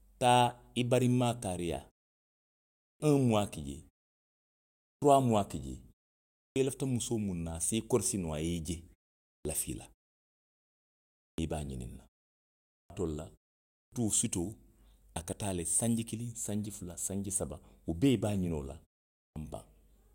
taa i barinmaa kaarii yaa. oŋ muwaa ki jee. I turuwaa muwaa ki jee. i lafita musoo muŋ na, a se i korosi noo, a ye i je, lafi i la, i be a ňiniŋ na. waatoolu la futuu sitoo a ka taa le sanji kiliŋ, sanji fula, sanji saba, wo bee i be a ňiniŋo la, a maŋ baŋ,